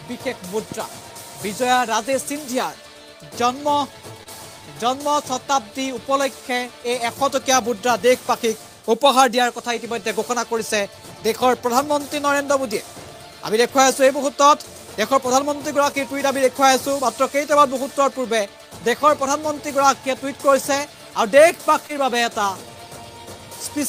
বিশেষ মুদ্ৰা বিজয়া রাজে সিন্ধিয়ার জন্ম জন্ম শতাব্দী উপলক্ষে এই এশটকীয়া মুদ্রা দেশবাসীক উপহার দিয়ার কথা ইতিমধ্যে ঘোষণা করেছে দেশের প্রধানমন্ত্রী নরেন্দ্র মোদী আমি দেখাই আছো এই মুহূর্তত দেশের প্রধানমন্ত্রীগীর টুইট আমি দেখাই আছো মাত্র কেটামান মুহূর্তর পূর্বে দেশের প্রধানমন্ত্রীগিয়ে টুইট করেছে আর দেশবাসীর এটা